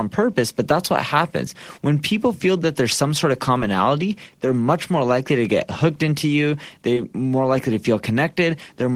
on purpose, but that's what happens. When people feel that there's some sort of commonality, they're much more likely to get hooked into you. They're more likely to feel connected. They're